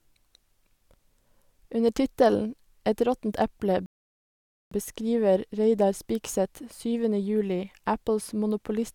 Under tittelen "Et råttent eple" beskriver Reidar Spigseth 7. juli Apples monopolistiske